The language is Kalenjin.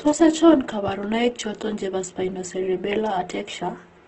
Tos achon kabarunaik choton chebo Spinocerebellar ataxia ?